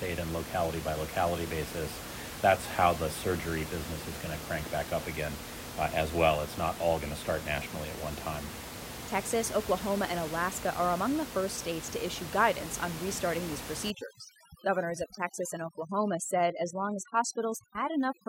state and locality by locality basis, that's how the surgery business is going to crank back up again uh, as well. It's not all going to start nationally at one time. Texas, Oklahoma, and Alaska are among the first states to issue guidance on restarting these procedures. Governors of Texas and Oklahoma said as long as hospitals had enough